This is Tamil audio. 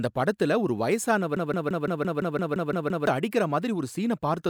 அந்த படத்துல ஒரு வயசானவர அடிக்கற மாதிரி ஒரு சீன